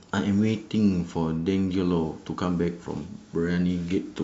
I Am waiting For Deangelo to Come Back from Brani Gate two